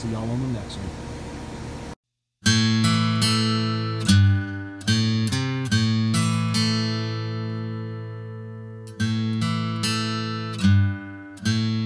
see y'all on the next one.